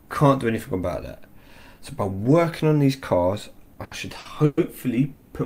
Can't do anything about that. So by working on these cars, I should hopefully put